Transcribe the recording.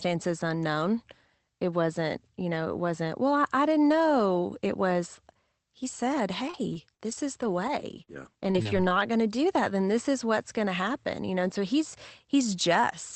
circumstances unknown it wasn't, you know, it wasn't, well, I, I didn't know. It was, he said, hey, this is the way. Yeah. And if yeah. you're not going to do that, then this is what's going to happen, you know? And so he's, he's just